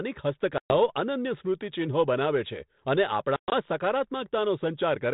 સ્થાનિક હસ્તકલાઓ અનન્ય સ્મૃતિચિહ્નો બનાવે છે અને આપણામાં સકારાત્મકતાનો સંચાર કરે